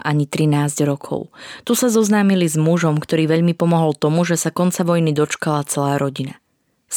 ani 13 rokov. Tu sa zoznámili s mužom, ktorý veľmi pomohol tomu, že sa konca vojny dočkala celá rodina. V